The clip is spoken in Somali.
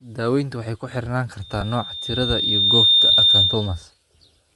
Daaweyntu waxay ku xirnaan kartaa nooca, tirada, iyo goobta acanthomas.